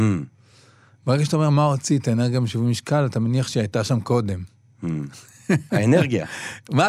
ברגע שאתה אומר מה הוציא את האנרגיה משיווי משקל, אתה מניח שהיא הייתה שם קודם. Mm. האנרגיה.